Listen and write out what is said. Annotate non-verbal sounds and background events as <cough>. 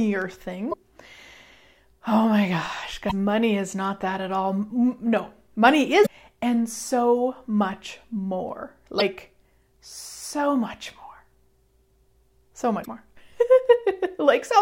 thing. Oh my gosh, money is not that at all. No, money is and so much more. Like, so so much more. So much more. <laughs> like so